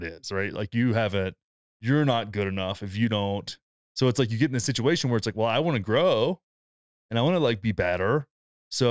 is, right? Like you haven't, you're not good enough if you don't. So it's like you get in a situation where it's like, well, I want to grow and I want to like be better.